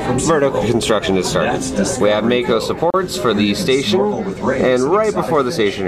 Vertical construction has started. We have Mako supports for the station, and right before the station